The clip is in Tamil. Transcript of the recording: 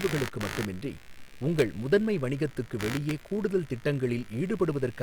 முடிவுகளுக்கு மட்டுமின்றி, உங்கள் முதன்மை வணிகத்துக்கு வெளியே கூடுதல் திட்டங்களில் ஈடுபடுவதற்கான